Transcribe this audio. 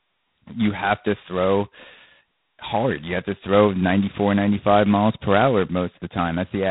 You have to throw hard. You have to throw 94, 95 miles per hour most of the time. That's the